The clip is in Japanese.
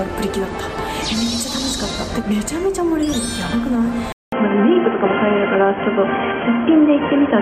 がるプリキだっためっちゃ楽しかったでめちゃめちゃ盛り上がるやばくないあとなんかメイクとかも変えるからちょっとすっぴんで行ってみたっ